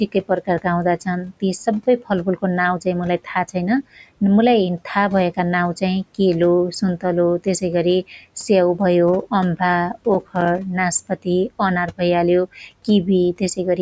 झीक्कै प्रकारका हुदा छन् । ति सब्बै फलफुलको नाउ चाइ मुलाई था छैन । मुलाई था भयाका नाउ चाइ केलो ,सुन्तलो त्यसैगरी स्याउ भयो अम्भा ओखण, नास्पती अनार भैहाल्यो ,कीबि त्यसैगरी